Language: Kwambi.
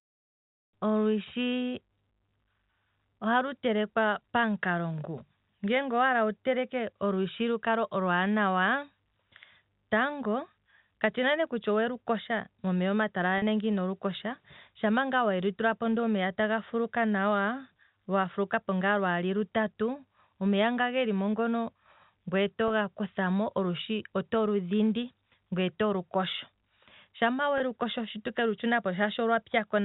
Olwishi ohalu telekwa pamukalo ngu, ngeenge owaala wu teleke olushi lukale olwaanawa, tango katshina nee kutya owelu kosha momeya omatalala nenge ino lukosha, shaa welu tulapo ndele omeya taga fuluka, gafulukapo ngaa lwaali lutatu, omeya ngono otoga kuthamo, olushi oto lu dhindi ngweye otolu kosho, shama welu kosho shi tokelu tshunapo shaashi olwapyako